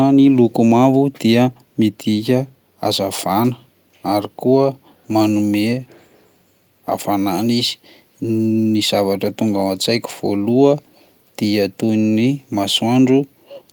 ny loko mavo dia midika hazavana ary koa manome hafanana izy, ny zavatra tonga ao an-tsaiko voaloha dia toy ny masoandro,